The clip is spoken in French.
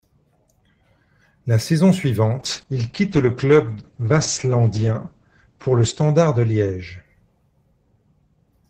La saison suivante, il quitte le club waaslandien pour le Standard de Liège.